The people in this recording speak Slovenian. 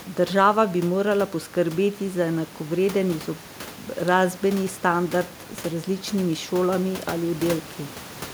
Država bi morala poskrbeti za enakovreden izobrazbeni standard z različnimi šolami ali oddelki.